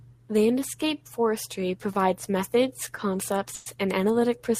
Landscape forestry provides methods, concepts, and analytic